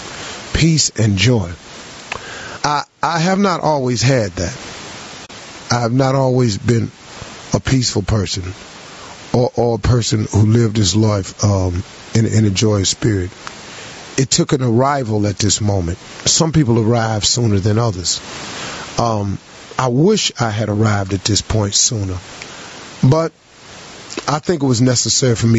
Peace and joy. I, I have not always had that. I have not always been a peaceful person or, or a person who lived his life um, in, in a joyous spirit. It took an arrival at this moment. Some people arrive sooner than others. Um, I wish I had arrived at this point sooner, but I think it was necessary for me